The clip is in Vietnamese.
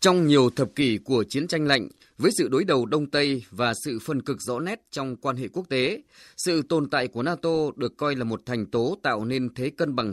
Trong nhiều thập kỷ của chiến tranh lạnh, với sự đối đầu Đông Tây và sự phân cực rõ nét trong quan hệ quốc tế, sự tồn tại của NATO được coi là một thành tố tạo nên thế cân bằng